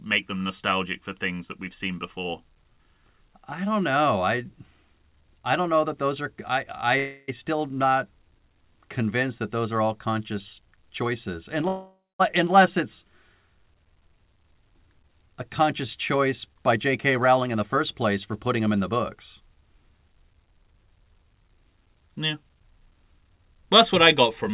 make them nostalgic for things that we've seen before. I don't know. I I don't know that those are I I still not convinced that those are all conscious choices. Unless unless it's a conscious choice by J.K. Rowling in the first place for putting them in the books. Yeah. That's what I got from